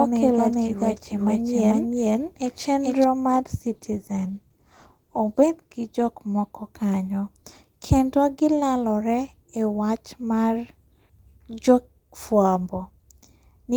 emokelonega jii weche manyien e chenro mar citizen. Obedgi jokmoko kanyo, kendo gilalore e wach mar jofuambo,